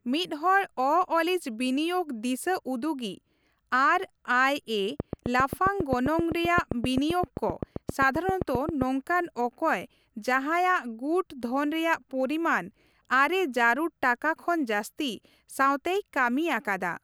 ᱢᱤᱫᱦᱚᱲ ᱚᱼᱚᱞᱚᱤᱡ ᱵᱤᱱᱤᱭᱳᱜᱽ ᱫᱤᱥᱟᱹ ᱩᱫᱩᱜᱤᱡ (ᱟᱨᱹᱟᱭᱹᱮ) ᱞᱟᱯᱷᱟᱝ ᱜᱚᱱᱚᱝ ᱨᱮᱭᱟᱜ ᱵᱤᱱᱤᱭᱳᱜᱽ ᱠᱚ (ᱥᱟᱫᱷᱟᱨᱚᱱᱛᱚ ᱱᱚᱝᱠᱟᱱ ᱚᱠᱚᱭ ᱡᱟᱸᱦᱟᱭᱼᱟᱜ ᱜᱩᱴ ᱫᱷᱚᱱ ᱨᱮᱭᱟᱜ ᱯᱚᱨᱤᱢᱟᱱ ᱟᱨᱮ ᱡᱟᱹᱨᱩᱲ ᱴᱟᱠᱟ ᱠᱷᱚᱱ ᱡᱟᱹᱥᱛᱤ) ᱥᱟᱶᱛᱮᱭ ᱠᱟᱹᱢᱤ ᱟᱠᱟᱫᱟ ᱾